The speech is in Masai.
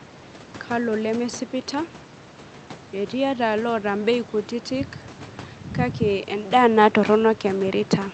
kalo lemesipita eti loota bei kutitik kake endaa naa toronok emirata